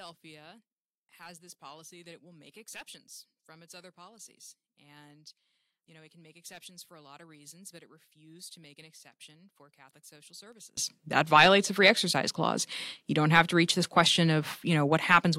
Philadelphia has this policy that it will make exceptions from its other policies. And, you know, it can make exceptions for a lot of reasons, but it refused to make an exception for Catholic social services. That violates the free exercise clause. You don't have to reach this question of, you know, what happens